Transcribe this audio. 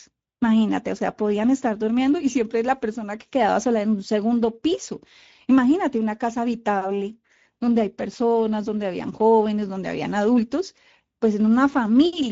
Imagínate, o sea, podían estar durmiendo y siempre la persona que quedaba sola en un segundo piso. Imagínate una casa habitable donde hay personas, donde habían jóvenes, donde habían adultos, pues en una familia,